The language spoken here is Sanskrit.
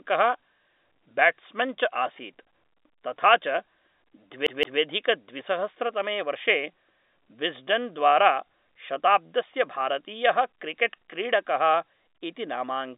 ब्याट्स्मन् च आसीत्, तथा च द्व्यधिकद्विसहस्रतमे वर्षे विस्डेन् द्वारा शताब्दस्य भारतीयः क्रिकेट् क्रीडकः इति नामाङ्कितः।